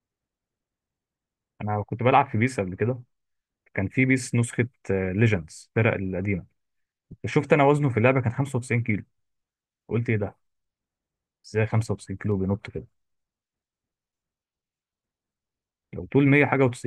انا كنت بلعب في بيس قبل كده كان في بيس نسخه ليجندز الفرق القديمه شفت انا وزنه في اللعبه كان 95 كيلو قلت ايه ده ازاي 95 كيلو بينط كده لو طول 100 حاجه و90